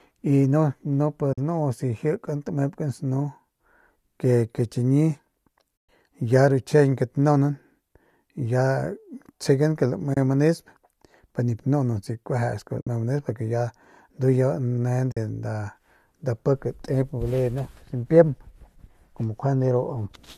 y no nup lanu si jikan tamebkan snu ke ke chiñi ya ru chijiñ que tanaunan ya tsjegan que lame manesp pero nip tanuunan si kuejep lame manesp ke ya ndu ya ne ya ne de nda pik tep nep bale nep ximpiemp kumu njuande